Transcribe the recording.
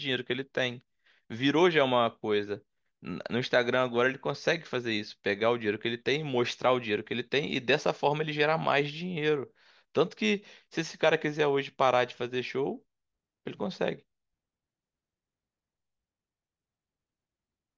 dinheiro que ele tem. Virou já uma coisa. N- No Instagram agora ele consegue fazer isso, pegar o dinheiro que ele tem, mostrar o dinheiro que ele tem e dessa forma ele gerar mais dinheiro. Tanto que se esse cara quiser hoje parar de fazer show, ele consegue.